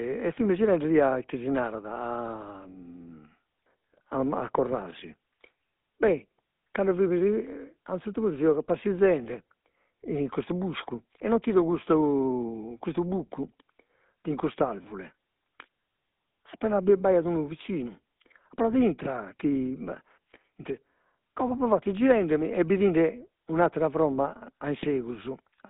e fimus girende lì a ite si narat a a Corrasi, beh cando fimus a unu zertu puntu fio passizende in custu buscu e no t'ido custu custu buccu in cust'arvure e appena b'aiat unu vicinu apo nadu, intra chi comente apo fattu girendemi e bidende un'attera fromma a in segus